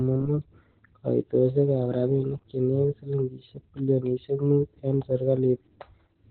komumut koitosiek ab rabinik chenekit silingisiek bilionisiek mut, en serkalitab